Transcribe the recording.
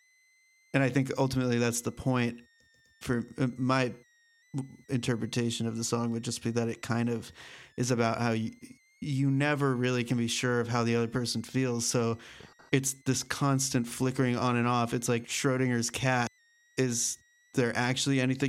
and i think ultimately that's the point for uh, my interpretation of the song would just be that it kind of is about how you you never really can be sure of how the other person feels. So it's this constant flickering on and off. It's like Schrodinger's cat. Is there actually anything